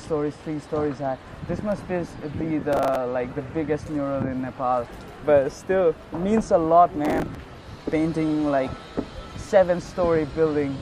stories, three stories high. This must be, be the like the biggest mural in Nepal, but still means a lot, man. Painting like seven-story building